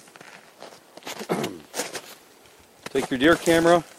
Take your deer camera,